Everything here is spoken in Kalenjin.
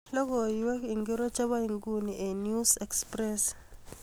Logoiwek ingircho chebo nguni eng 'News express'